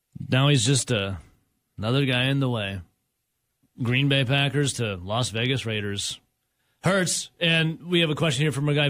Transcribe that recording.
Now he's just a, uh, another guy in the way. Green Bay Packers to Las Vegas Raiders. Hurts, and we have a question here from a guy,